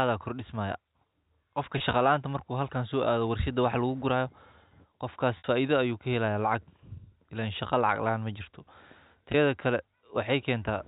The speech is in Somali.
kordhismaayo qofka shaqo la'anta marka meeshan so aado warshadha wax laguguraayo qofkaas faaidho ayu kahelaaya lacag ileen shaqo lacag la'an majirto teedha kale waxey keenta